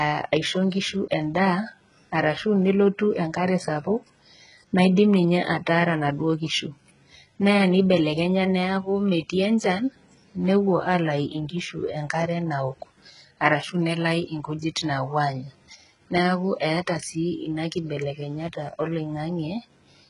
aisho inkishu endaa arashu nelotu enkare sapuk naidim ninye ataara inaduo kishu, neya neibelekenya neaku metii enchan, nepuo alayu inkishu enkare naok, arashu nelayu inkujit naapuo aanya, neaku eata sii Ina keibelekenya oloing'ang'e